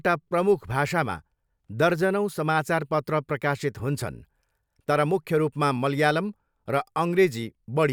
प्रमुख भाषामा दर्जनौँ समाचार पत्र प्रकाशित हुन्छन्, तर मुख्य रूपमा मलयालम र अङ्ग्रेजी बढी